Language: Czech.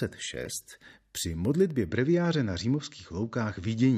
při modlitbě breviáře na římovských loukách vidění.